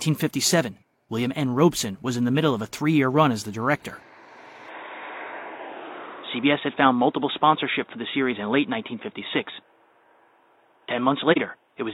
1957, William N. Robson was in the middle of a three year run as the director. CBS had found multiple sponsorship for the series in late 1956. Ten months later, it was